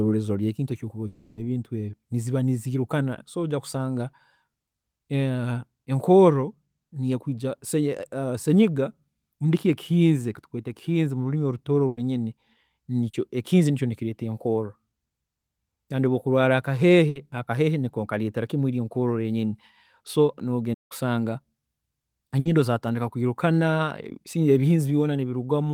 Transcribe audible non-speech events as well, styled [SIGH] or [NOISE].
eisoroorezo ry'ekintu eki okuba ebintu ebi, niziba nizirukanaa. So nojya kusanga [HESITATION] enkoorro niyo ekwiija, senyiga rundi ki ekihiinzi, ekitukweeta ekihiinzi mururimi orutooro rwenyini, nikyo, ekihiinzi nikyo kikureeta enkoorro. Kandi obu okurwaara akaheehe, akaheehe niko kareeta enkoorro eri yenyini, so nogenda kusanga enyindo zaatandika kwiirukana, ebi- ebihiinzi byoona nibirugamu,